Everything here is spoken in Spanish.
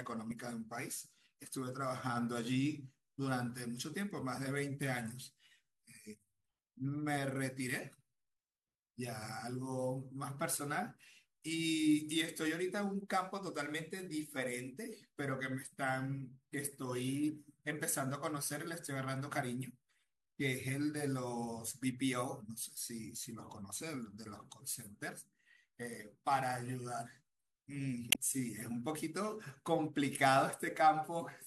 económicas de un país. Estuve trabajando allí durante mucho tiempo, más de 20 años. Me retiré, ya algo más personal, y, y estoy ahorita en un campo totalmente diferente, pero que me están, que estoy empezando a conocer, le estoy agarrando cariño que es el de los BPO, no sé si, si los conoces, de los call centers, eh, para ayudar. Ujú, Sí, es un poquito complicado este campo,